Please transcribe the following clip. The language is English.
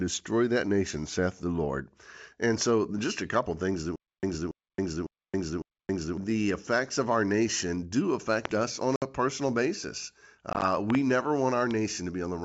destroy that nation, saith the Lord. And so, just a couple things that the effects of our nation do affect us on a personal basis. Uh, we never want our nation to be on the